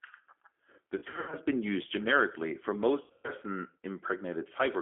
The term has been used generically for most resin impregnated fibre